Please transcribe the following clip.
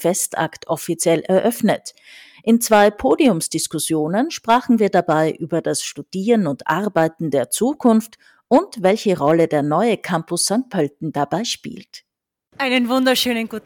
Festakt offiziell eröffnet. In zwei Podiumsdiskussionen sprachen wir dabei über das Studieren und Arbeiten der Zukunft und welche Rolle der neue Campus St. Pölten dabei spielt. Einen wunderschönen guten